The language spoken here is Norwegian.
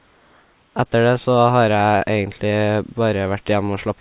Etter det så har jeg egentlig bare vært hjemme og slappa